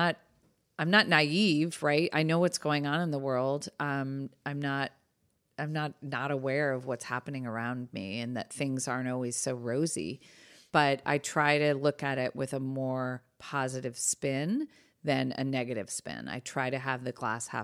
not I'm not naive, right? I know what's going on in the world. Um, I'm not I'm not not aware of what's happening around me and that things aren't always so rosy. But I try to look at it with a more positive spin than a negative spin. I try to have the glass half